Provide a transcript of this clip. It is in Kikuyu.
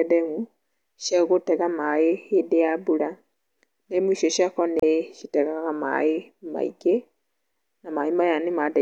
ndemũ cia gũtega maaĩ hĩndĩ ya mbura. Ndemũ icio ciakwa nĩ citegaga maaĩ maingĩ na maaĩ maya nĩ